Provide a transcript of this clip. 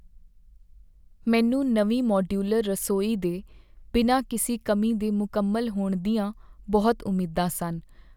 ਮੈਨੂੰ ਨਵੀਂ ਮਾਡਿਊਲਰ ਰਸੋਈ ਦੇ ਬਿਨਾਂ ਕਿਸੇ ਕਮੀ ਦੇ ਮੁਕੰਮਲ ਹੋਣ ਦੀਆਂ ਬਹੁਤ ਉਮੀਦਾਂ ਸਨ,